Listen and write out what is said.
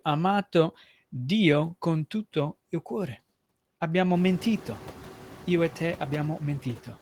amato Dio con tutto il cuore. Abbiamo mentito. Io e te abbiamo mentito.